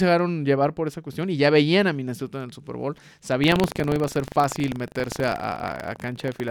se dejaron llevar por esa cuestión y ya veían a Minnesota en el Super Bowl. Sabíamos que no iba a ser fácil meterse a, cancha de